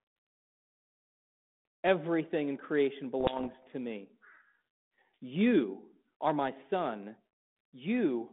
Everything in creation belongs to me. You are my son. You